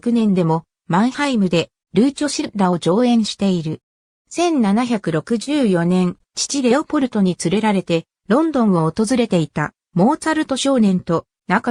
年でも、マンハイムで、ルーチョシルラを上演している。1764年、父レオポルトに連れられて、ロンドンを訪れていた、モーツァルト少年と仲